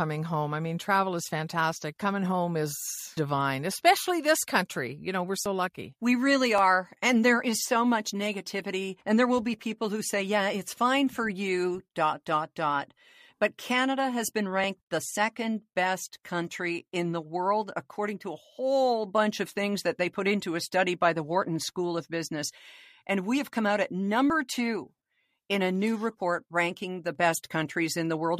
coming home. I mean, travel is fantastic. Coming home is divine, especially this country. You know, we're so lucky. We really are. And there is so much negativity. And there will be people who say, yeah, it's fine for you, dot, dot, dot. But Canada has been ranked the second best country in the world, according to a whole bunch of things that they put into a study by the Wharton School of Business. And we have come out at number two in a new report ranking the best countries in the world.